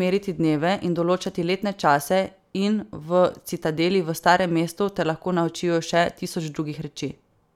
meriti dneve in določati letne čase in v citadeli v Starem mestu te lahko naučijo še tisoč drugih reči.